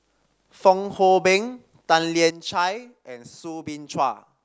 Fong Hoe Beng Tan Lian Chye and Soo Bin Chua